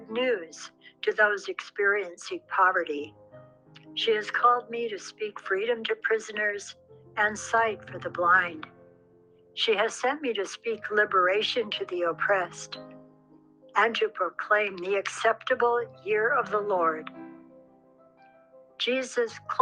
news to those experiencing poverty. She has called me to speak freedom to prisoners and sight for the blind. She has sent me to speak liberation to the oppressed and to proclaim the acceptable year of the Lord. Jesus